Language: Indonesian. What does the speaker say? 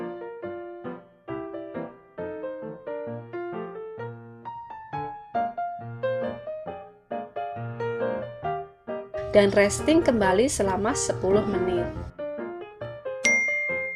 dan resting kembali selama 10 menit.